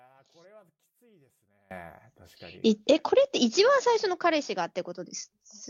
やこれはきついですね。確かに。え、これって一番最初の彼氏がってことです。